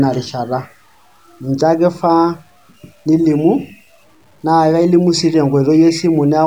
rishata . niche ake ifaa nilimu naa ilimu sii tenkoitoi esimu niaku